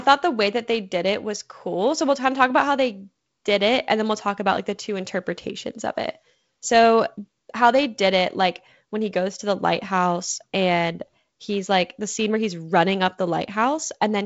thought the way that they did it was cool. So we'll kind of talk about how they did it and then we'll talk about like the two interpretations of it. So how they did it, like when he goes to the lighthouse and he's like the scene where he's running up the lighthouse and then